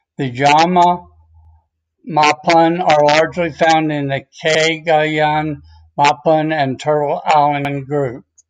The Jama Mapun are largely found in the Cagayan Mapun and Turtle Island Group.